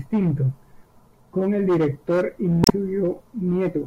Distinto, con el director Ignacio Nieto.